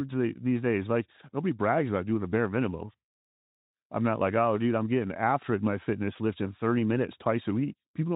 today, these days? Like nobody brags about doing the bare minimum. I'm not like, oh, dude, I'm getting after it my fitness lifting 30 minutes twice a week. People